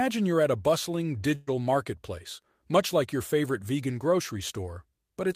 Imagine you're at a bustling digital marketplace, much like your favorite vegan grocery store, but it's